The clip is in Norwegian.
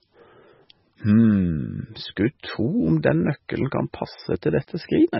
Hm, skulle tro om den nøkkelen kan passe til dette skrinet,